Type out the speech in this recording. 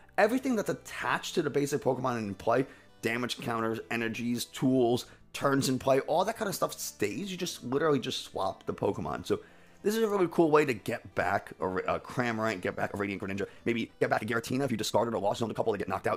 Everything that's attached to the basic Pokemon in play, damage counters, energies, tools, turns in play, all that kind of stuff stays. You just literally just swap the Pokemon. So this is a really cool way to get back a, a Cramorant, get back a Radiant Greninja, maybe get back a Giratina if you discarded or lost zoned a couple, they get knocked out,